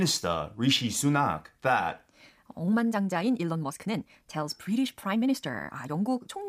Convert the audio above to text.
Minister Rishi Sunak that 억만장자인 일론 머스크는 tells British Prime Minister. 아, 영국